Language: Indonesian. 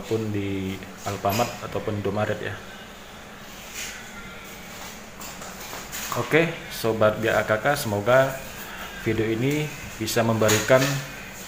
ataupun di Alfamart ataupun Indomaret ya Oke, sobat BAKK, semoga video ini bisa memberikan